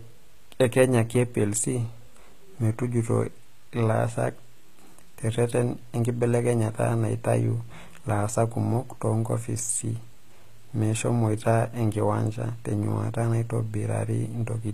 e Kenya (KPLC) metujuto ilaasak tereten enkibelekenya naitayu laasak kumok toonkofisi meshomoita enkiwanja tenyuata naaitobirari intokitin.